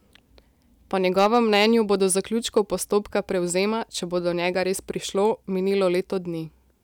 Po njegovem mnenju bo do zaključkov postopka prevzema, če bo do njega res prišlo, minilo leto dni.